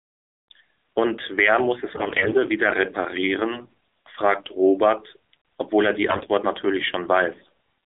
"Und wer muss es am Ende wieder reparieren?", fragt Robert, obwohl er die Antwort natürlich schon weiß.